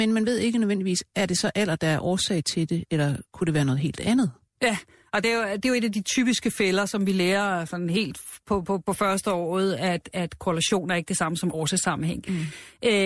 man ved ikke nødvendigvis, er det så alder, der er årsag til det, eller kunne det være noget helt andet? Ja, og det er, jo, det er jo et af de typiske fælder, som vi lærer sådan helt på, på, på første året, at, at korrelation er ikke det samme som årsagssammenhæng. Mm.